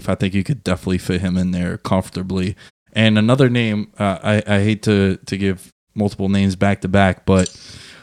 I think you could definitely fit him in there comfortably. And another name, uh, I I hate to to give multiple names back to back, but